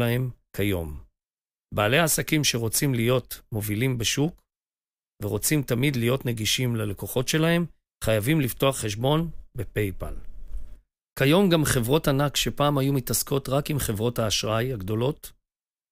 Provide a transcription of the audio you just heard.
שלהם כיום. בעלי העסקים שרוצים להיות מובילים בשוק ורוצים תמיד להיות נגישים ללקוחות שלהם, חייבים לפתוח חשבון בפייפל. כיום גם חברות ענק שפעם היו מתעסקות רק עם חברות האשראי הגדולות,